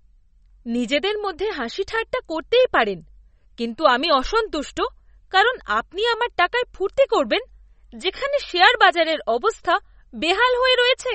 নিজেদের মধ্যে হাসিঠাট্টা করতেই পারেন কিন্তু আমি অসন্তুষ্ট কারণ আপনি আমার টাকায় ফুর্তি করবেন যেখানে শেয়ার বাজারের অবস্থা বেহাল হয়ে রয়েছে?